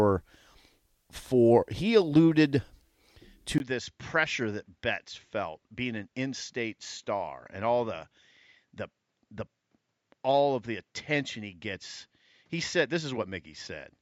for he alluded to this pressure that Betts felt being an in-state star and all the the the all of the attention he gets he said, This is what Mickey said.